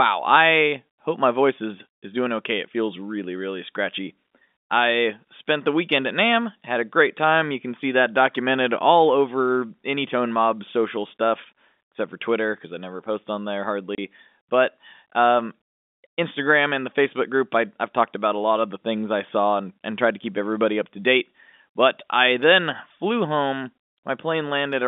wow, I hope my voice is, is doing okay. It feels really, really scratchy. I spent the weekend at NAMM, had a great time. You can see that documented all over any Tone Mob social stuff, except for Twitter, because I never post on there hardly. But um, Instagram and the Facebook group, I, have talked about a lot of the things I saw and, and tried to keep everybody up to date. But I then flew home. My plane landed